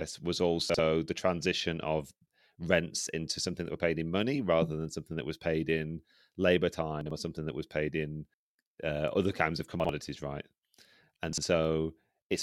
was also the transition of rents into something that were paid in money rather than something that was paid in labor time or something that was paid in uh, other kinds of commodities, right? And so it's